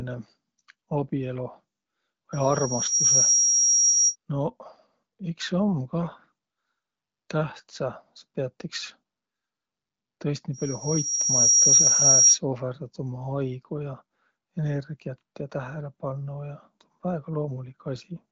abieloh ja armastusõh? No iks om kah tähtsä. Sa piät tõist iks niipall'o hoitma, et tõõsõ hääs ohvõrdat umma aigo ja energiät ja tähelepanno ja – väega loomulik asi.